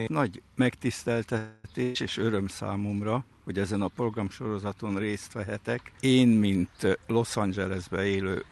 Nagy megtiszteltetés és öröm számomra, hogy ezen a programsorozaton részt vehetek. Én, mint Los Angelesbe élő